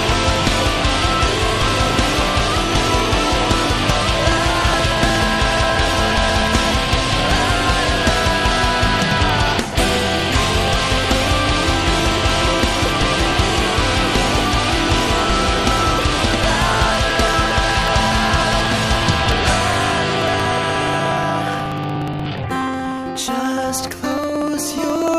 podcast